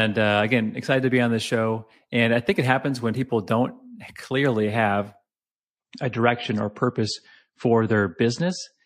uh, again, excited to be on the show. And I think it happens when people don't clearly have a direction or purpose for their business